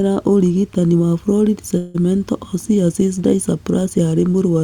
ũrigitani wa florid cemento osseous dysplasia harĩ mũrwaru